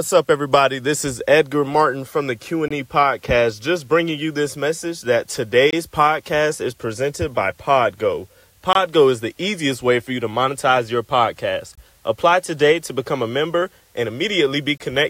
What's up, everybody? This is Edgar Martin from the Q&E podcast, just bringing you this message that today's podcast is presented by Podgo. Podgo is the easiest way for you to monetize your podcast. Apply today to become a member and immediately be connected